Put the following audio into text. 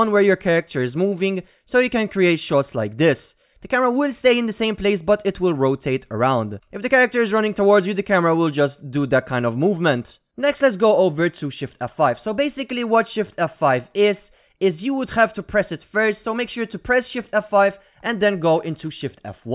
on where your character is moving, so you can create shots like this. The camera will stay in the same place, but it will rotate around. If the character is running towards you, the camera will just do that kind of movement. Next, let's go over to Shift F5. So basically what Shift F5 is, is you would have to press it first, so make sure to press Shift F5 and then go into Shift F1.